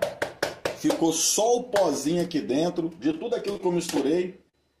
Ficou só o pozinho aqui dentro de tudo aquilo que eu misturei.